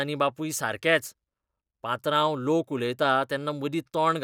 आनी बापूय सारकेच. पात्रांव, लोक उलयता तेन्ना मदीं तोंड